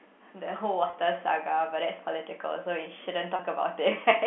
the whole water saga but that's political so we shouldn't talk about it right